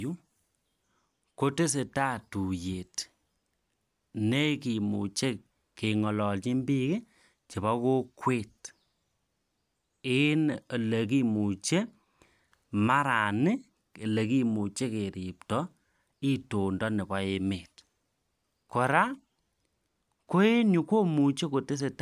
kotestai tuyet nekimuche kengololjin bik kii chebo kokwet en olekimuche maran nii olekimuche keripto itondo nebo emet, koraa ko en yuu komuche kotestai